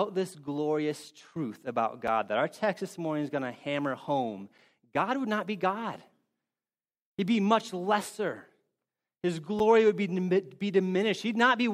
this glorious truth about God that our text this morning is going to hammer home, God would not be God. He'd be much lesser. His glory would be, be diminished. He'd not be